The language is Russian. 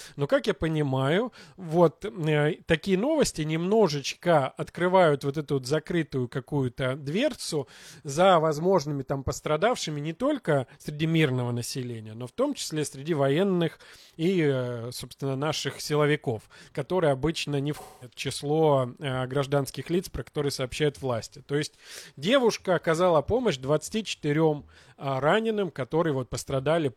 Но, как я понимаю, вот э, такие новости немножечко открывают вот эту вот закрытую какую-то дверцу за возможными там пострадавшими не только среди мирного населения, но в том числе среди военных и, э, собственно, наших силовиков, которые обычно не в число э, гражданских лиц, про которые сообщают власти. То есть девушка оказалась оказала помощь 24 а, раненым, которые вот пострадали